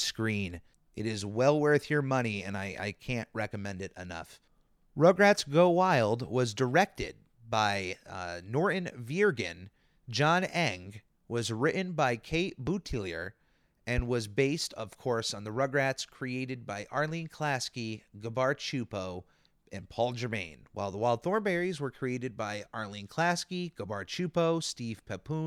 screen. It is well worth your money and I, I can't recommend it enough. Rugrats Go Wild was directed by uh, Norton Virgien John Eng was written by Kate Boutilier and was based, of course, on the Rugrats created by Arlene Klasky, Gabor Csupo, and Paul Germain, while the Wild Thornberrys were created by Arlene Klasky, Gabor Csupo, Steve Pepoon,